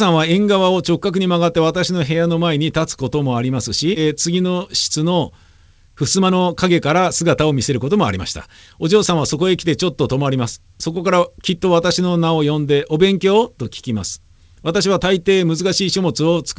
さんは縁側を直角に曲がって私の部屋の前に立つこともありますして次の室の襖の影から姿を見せることもありましたお嬢さんはそこへ来てちょっと泊まりますそこからきっと私の名を呼んでお勉強と聞きます私は大抵難しい書物を